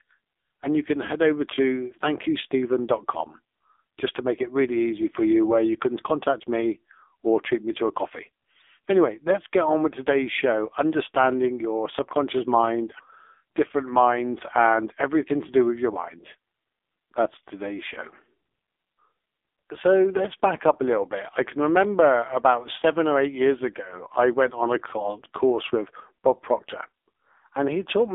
And you can head over to thankyousteven.com just to make it really easy for you, where you can contact me or treat me to a coffee. Anyway, let's get on with today's show understanding your subconscious mind, different minds, and everything to do with your mind. That's today's show. So let's back up a little bit. I can remember about seven or eight years ago, I went on a course with Bob Proctor, and he taught